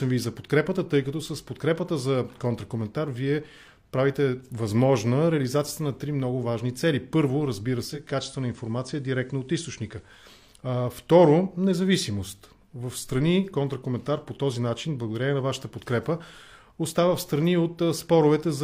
ви за подкрепата, тъй като с подкрепата за контракоментар вие правите възможна реализацията на три много важни цели. Първо, разбира се, качествена информация директно от източника. второ, независимост. В страни контракоментар по този начин, благодарение на вашата подкрепа, остава в страни от споровете за